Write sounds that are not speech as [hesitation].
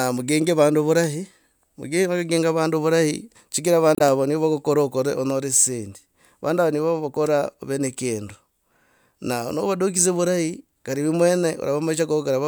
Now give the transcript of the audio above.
mugingo vandu vurahi, [hesitation] vuginga vandu vurahi chigira navo nivo va kukora onyore dzisendi vandu avo nivo vokora ove ne kindu na novadukiza vurahi kari ive mwene maisha goga karava